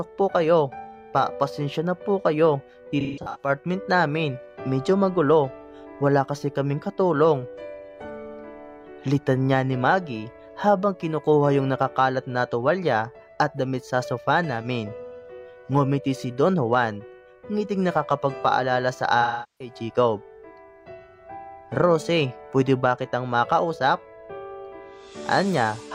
po kayo. Pa, pasensya na po kayo. Dito sa apartment namin, medyo magulo. Wala kasi kaming katulong. Litan niya ni Maggie habang kinukuha yung nakakalat na tuwalya at damit sa sofa namin. Ngumiti si Don Juan, ngiting nakakapagpaalala sa Jacob. Rose, pwede ba kitang makausap? Anya